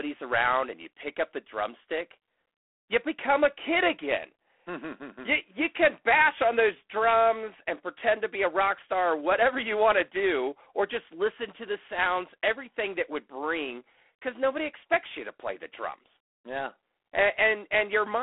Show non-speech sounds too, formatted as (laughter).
around and you pick up the drumstick, you become a kid again. (laughs) you, you can bash on those drums and pretend to be a rock star, whatever you want to do, or just listen to the sounds, everything that would bring, because nobody expects you to play the drums. Yeah. And, and, and your